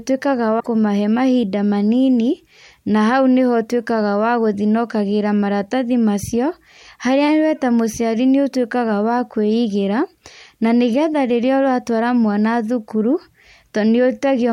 ũtuĩkaga wa kũmahe mahinda manini, na hau nĩho ũtuĩkaga wa gũthi na ũkagĩra maratathi macio. Harĩa we ta mũciari nĩ ũtuĩkaga wa kwĩigĩra, na nĩgetha rĩrĩa ũratwara mwana thukuru, to nĩ wĩtagio